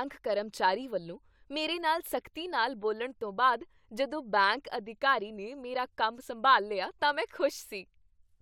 ਕਰਮਚਾਰੀ ਵੱਲੋਂ ਮੇਰੇ ਨਾਲ ਸਖ਼ਤੀ ਨਾਲ ਬੋਲਣ ਤੋਂ ਬਾਅਦ ਜਦੋਂ ਬੈਂਕ ਅਧਿਕਾਰੀ ਨੇ ਮੇਰਾ ਕੰਮ ਸੰਭਾਲ ਲਿਆ ਤਾਂ ਮੈਂ ਖ਼ੁਸ਼ ਸੀ ।